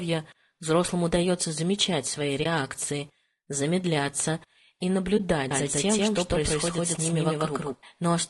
взрослым удается замечать свои реакции, замедляться и наблюдать за тем, что происходит с ними вокруг. Но